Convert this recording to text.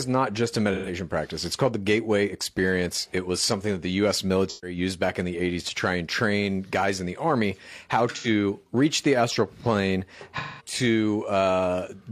not just a meditation practice. It's called the Gateway Experience. It was something that the U.S. military used back in the 80s to try and train guys in the Army how to reach the astral plane, to uh,